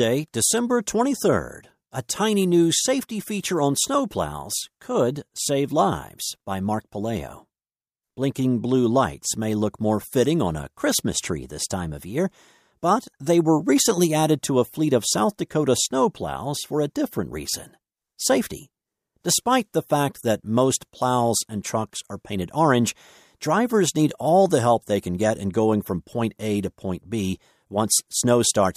December 23rd. A tiny new safety feature on snowplows could save lives by Mark Puleo. Blinking blue lights may look more fitting on a Christmas tree this time of year, but they were recently added to a fleet of South Dakota snowplows for a different reason safety. Despite the fact that most plows and trucks are painted orange, drivers need all the help they can get in going from point A to point B once snow starts